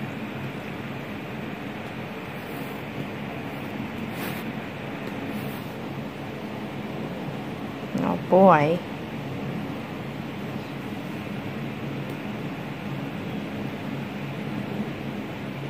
boy.